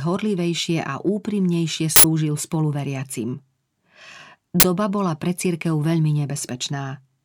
horlivejšie a úprimnejšie slúžil spoluveriacim. Doba bola pre církev veľmi nebezpečná.